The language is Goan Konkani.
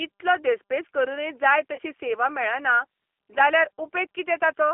इतलो देस्पेस करूनय जाय तशी सेवा मेळना जाल्यार उपेग कितें ताचो?